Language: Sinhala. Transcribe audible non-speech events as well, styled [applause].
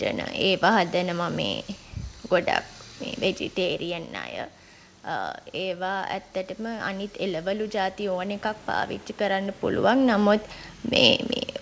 ඒවා හදනවා මේ ගොඩක් වෙජිටේරියන් අය. [hesitation] ඒවා ඇත්තටම අනිත් එළවලු ජාති ඕන එකක් පාවිච්චි කරන්න පුළුවන් නමුත් මේ [hesitation]